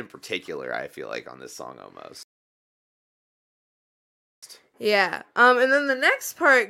in particular, I feel like on this song almost. Yeah. Um and then the next part